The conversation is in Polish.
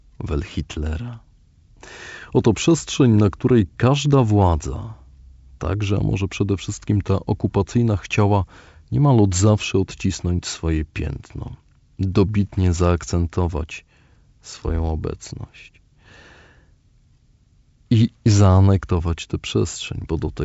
wel Hitlera. Oto przestrzeń, na której każda władza, także, a może przede wszystkim ta okupacyjna, chciała niemal od zawsze odcisnąć swoje piętno, dobitnie zaakcentować swoją obecność i zaanektować tę przestrzeń, bo do tego